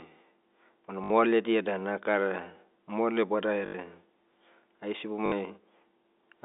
Bona moaledia dan akara, moale badaherea, ai sibomai,